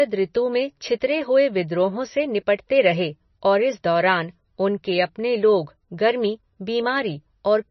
ऋतु में छितरे हुए विद्रोहों से निपटते रहे, और इस दौरान उनके अपने लोग गर्मी, बीमारी और